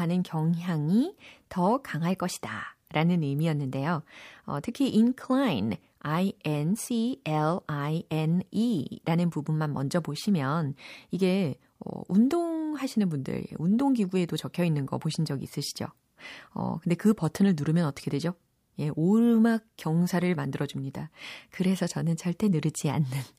하는 경향이 더 강할 것이다. 라는 의미였는데요. 어, 특히 incline, i-n-c-l-i-n-e 라는 부분만 먼저 보시면 이게 어, 운동하시는 분들, 운동기구에도 적혀 있는 거 보신 적 있으시죠? 어, 근데 그 버튼을 누르면 어떻게 되죠? 예, 오르막 경사를 만들어줍니다. 그래서 저는 절대 누르지 않는